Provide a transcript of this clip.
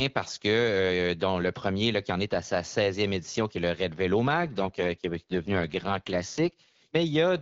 parce que, dans dont le premier qui en est à sa 16e édition, qui est le Red Vélo Mag, donc qui est devenu un grand classique. Mais il y a